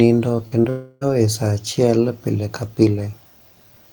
nindo kendo chiewo e saa achiel pile ka pile.